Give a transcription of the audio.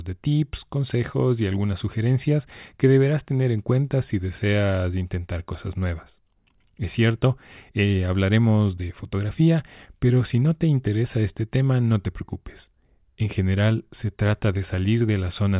de tips, consejos y algunas sugerencias que deberás tener en cuenta si deseas intentar cosas nuevas. Es cierto, eh, hablaremos de fotografía, pero si no te interesa este tema no te preocupes. En general se trata de salir de la zona